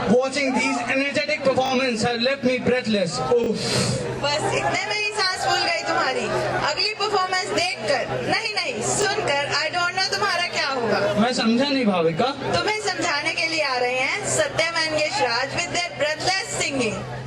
بس اتنے کیا ہوگا میں رہے ہیں ستیہ